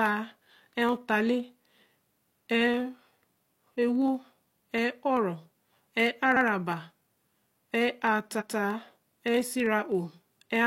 er Haa lee, er e-wo er o-ro, er aa ra ba er aa Haa, er sie ra o er